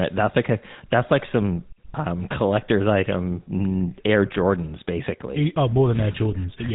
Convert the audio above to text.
that's like a that's like some um, collector's item mm, Air Jordans, basically. Oh, more than Air Jordans, yeah,